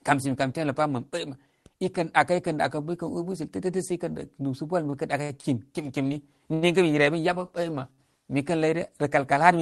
kasimi kantemlə pa i kən lūūsə ball mi kən doakə, kim, kim, kim, ni niŋkə' mi yiri ai bə min yabə boəyma mi kən ləy ryə. Rəkal ha mi